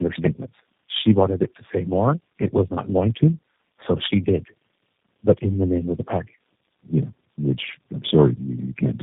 their mm-hmm. statements. She wanted it to say more. It was not going to. So she did, but in the name of the party. Yeah. Which I'm sorry, you, you can't do